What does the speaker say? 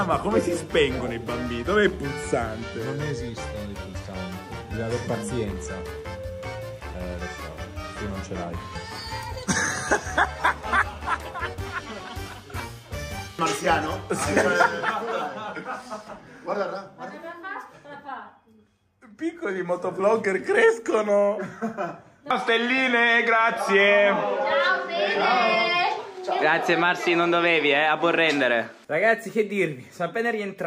come si spengono i bambini? Dov'è il pulsante? Non esistono i pulsanti. Bisogna avere pazienza tu non ce l'hai. Marziano? Sì. Eh, cioè, guarda Guarda. Piccoli motovlogger crescono. Ciao stelline, grazie. Ciao stelline. Grazie Marsi, non dovevi, eh, a buon rendere. Ragazzi, che dirvi? Sono appena